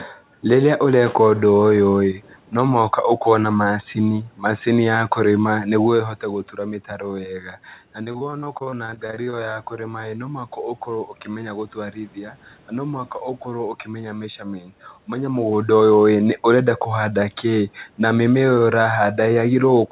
Rĩrĩa ũreka ũndũ ũyũ-ĩ, no mũhaka ũkorwo na macini, macini ya kũrĩma, na nĩguo ĩhote gũtura mĩtaro wega. Na nĩguo ona ũkorwo na ngarii o ya kũrĩma, no mũhaka ũkorwo ũkĩmenya gũtwarithia na no mũhaka ũkorwo ũkĩmenya mĩcamenti, ũmenye mũgũnda ũyũ ũrenda kũhanda kĩĩ na mĩmera ĩo ũrahanda yagĩrĩirwo